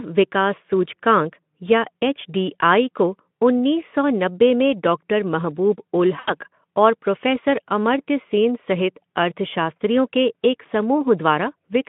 विकास सूचकांक या H D I को उन्नीस सौ नब्बे में डॉक्टर महबूब उल हक और प्रोफ़ेसर अमर्त्य सेन सहित अर्थशास्त्रियों के एक समूह द्वारा